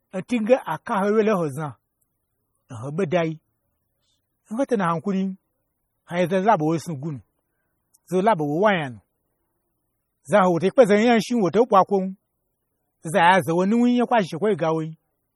N tunge a kaho wyelon ho zna, n ho ɓodai, n hoto n na hankurii, ha gye zaho la ɓa woi snu gwu nu, zaho laɓa wo wu anya nu, zaho wo to kpe zaho gyo n nyai shi, woto ɓwa lawon, za ze wo nuw nwi, onya kwa zhni shekwo gawo nyi,